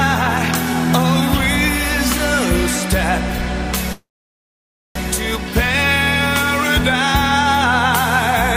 always a step to paradise.